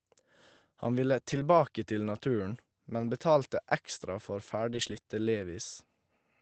Han ville "tilbake til naturen" , men betalte ekstra for ferdig slitte Levi's.